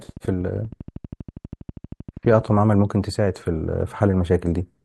في في أطقم عمل ممكن تساعد في ال- في حل المشاكل دي